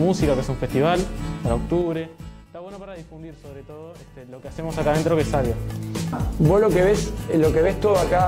Música, que es un festival, para octubre. Está bueno para difundir sobre todo este, lo que hacemos acá adentro que salga. Vos lo que ves, eh, lo que ves todo acá